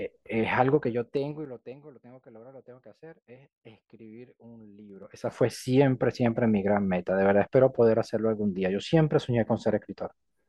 es algo que yo tengo y lo tengo, lo tengo que lograr, lo tengo que hacer, es escribir un libro. Esa fue siempre, siempre mi gran meta. De verdad, espero poder hacerlo algún día. Yo siempre soñé con ser escritor.